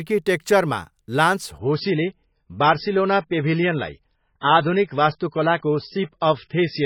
आर्किटेक्चरमा Lance होसीले Barcelona पेभिलियनलाई 'आधुनिक वास्तुकलाको सिप अफ थेसियस'